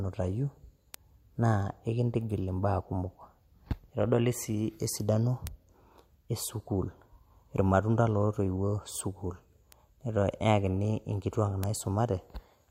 anutayu naa ekintigil imbaa kumok, pedoli sii esidano esukuul, ormatunda lotoiwo sukuulm, meta eakini enkituak naisomate